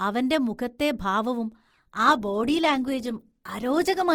അവന്റെ മുഖത്തെ ഭാവവും ആ ബോഡി ലാംഗ്വേജും അരോചകമായി